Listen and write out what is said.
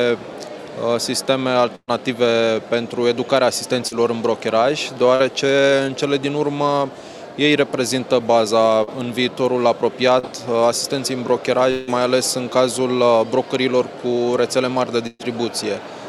Uh, sisteme alternative pentru educarea asistenților în brokeraj, deoarece în cele din urmă ei reprezintă baza în viitorul apropiat, uh, asistenții în brokeraj, mai ales în cazul uh, brokerilor cu rețele mari de distribuție.